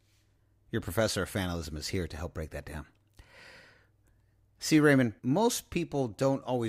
Your professor of fanalism is here to help break that down. See, Raymond, most people don't always